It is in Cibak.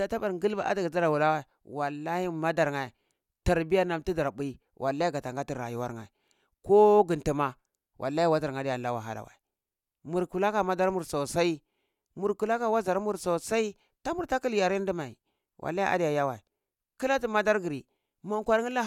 ta ga ngsal ategar ta zi wula weh wallaher madar neh tarbiya na ta dar tara mbuei gata gati rayuwa neh ko ngah ti ma walahi wazar ne adiya ga wahalaweh mur kula aka madar mu sosai mur kula aka madar mu sosai tamur ta kal yarendi meh walahi adiya eh weh kalati madargari ma nkwar neh lahar